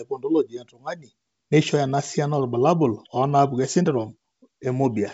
ontology etung'ani neishooyo enasiana oorbulabul onaapuku esindirom eMoebius?